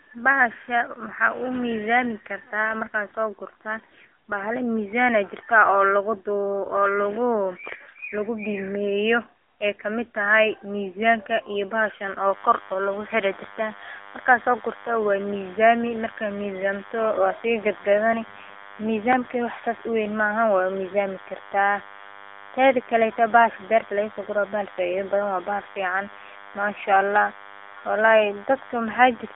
Baxasha waxaa umisamikartah marka sogurtan mahala masama jirtah, oo lagu dowah oo lagu bimayoh, aa kamid thay misamka iyo bahashan gor lagu xirayo jirtah marka sogurtah wa mesami marka mesamtoh wa sii gadgadan, mesamka wax saas wan mahan wa mesamikartah, tadkle balashan bartah laga sogorah bahal faid lah waya oo fiacan mashallah, walhi dadka mxa